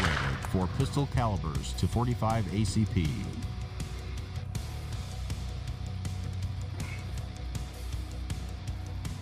auto-rated for pistol calibers to 45 ACP.